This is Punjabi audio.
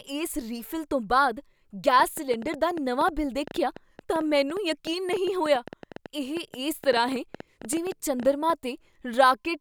ਇਸ ਰੀਫਿਲ ਤੋਂ ਬਾਅਦ ਗੈਸ ਸਿਲੰਡਰ ਦਾ ਨਵਾਂ ਬਿੱਲ ਦੇਖਿਆ ਤਾਂ ਮੈਨੂੰ ਯਕੀਨ ਨਹੀਂ ਹੋਇਆ। ਇਹ ਇਸ ਤਰ੍ਹਾਂ ਹੈ ਜਿਵੇਂ ਚੰਦਰਮਾ 'ਤੇ ਰਾਕੇਟ